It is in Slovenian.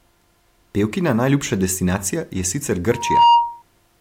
Pevkina najljubša destinacija je sicer Grčija.